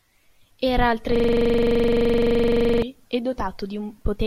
Era altresì e dotato di un